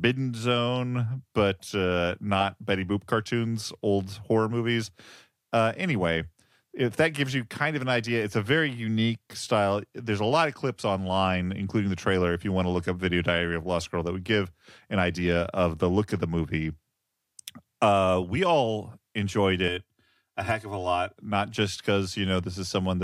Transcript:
forbidden zone but uh not betty boop cartoons old horror movies uh anyway if that gives you kind of an idea, it's a very unique style. There's a lot of clips online, including the trailer, if you want to look up Video Diary of Lost Girl, that would give an idea of the look of the movie. Uh, we all enjoyed it a heck of a lot, not just because, you know, this is someone